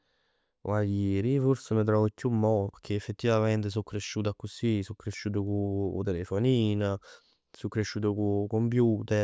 ieri. Forse m' trov chiù mo, pecchè effettivamente so cresciut accussì. So cresciut cu 'o telefonin, so cresciuto cu 'o computer.